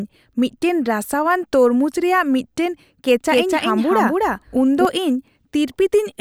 ᱢᱤᱫᱴᱟᱝ ᱨᱟᱥᱟᱣᱟᱱ ᱛᱚᱨᱢᱩᱡᱽ ᱨᱮᱭᱟᱜ ᱢᱤᱫᱴᱟᱝ ᱠᱮᱪᱟᱜ ᱤᱧ ᱦᱟᱺᱵᱩᱲᱟ ᱩᱱᱫᱚ ᱤᱧ ᱛᱤᱨᱯᱤᱛᱤᱧ